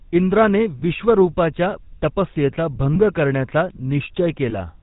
इंद्राने विश्वरूपाच्या तपस्येचा भंग करण्याचा निश्चय केला.